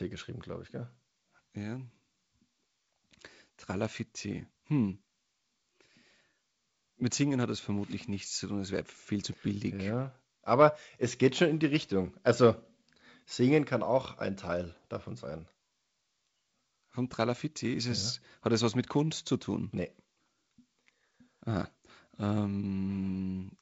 T geschrieben, glaube ich, gell? Ja. Tralafitti. Hm. Mit Singen hat es vermutlich nichts zu tun, es wäre viel zu billig. Ja, aber es geht schon in die Richtung. Also, Singen kann auch ein Teil davon sein. Vom Tralafitti ist es, ja. hat es was mit Kunst zu tun? Nee. Aha. Ähm,